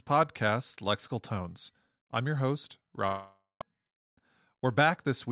podcast, Lexical Tones. I'm your host, Rob We're back this